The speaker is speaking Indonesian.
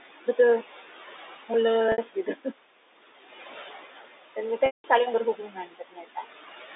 betul mules gitu Ternyata saling berhubungan ternyata.